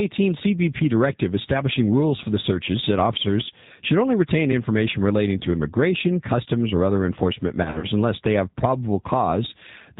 CBP directive establishing rules for the searches said officers should only retain information relating to immigration, customs, or other enforcement matters unless they have probable cause